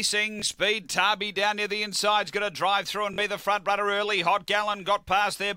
Racing speed, Tarby down near the inside's going to drive through and be the front runner early. Hot Gallon got past there